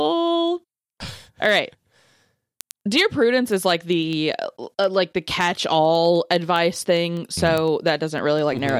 awful. All right. Dear Prudence is like the uh, uh like the catch-all advice thing, so mm-hmm. that doesn't really like narrow